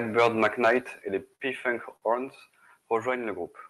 Blackbyrd McKnight et les P-Funk Horns rejoignent le groupe.